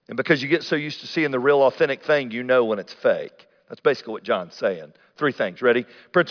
And because you get so used to seeing the real authentic thing, you know when it's fake. That's basically what John's saying. Three things. Ready? Principle